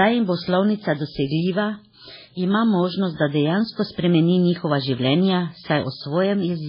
Zdaj jim bo slovnica dosegljiva, ima možnost, da dejansko spremeni njihova življenja, saj o svojem